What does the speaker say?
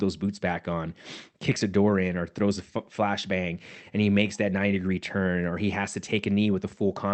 those boots back on, kicks a door in or throws a f- flashbang, and he makes that ninety degree turn, or he has to take a knee with a full